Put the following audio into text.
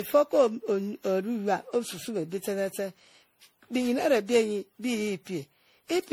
before ke oyu yuab osue be-be ste ste ste, binyin a're bie nyi biye e'pie, e'pie